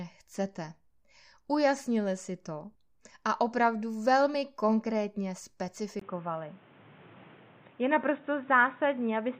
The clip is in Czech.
chcete. Ujasnili si to a opravdu velmi konkrétně specifikovali. Je naprosto zásadní, abyste